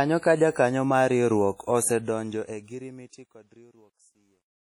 ka jakanyo mar riwruok osedonjo e ogirimiti kod riwruok siye